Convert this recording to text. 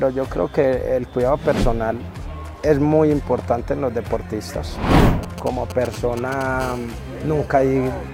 pero yo creo que el cuidado personal es muy importante en los deportistas. Como persona nunca di